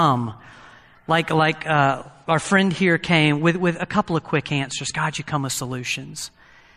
come like, like uh, our friend here came with, with a couple of quick answers. God, you come with solutions.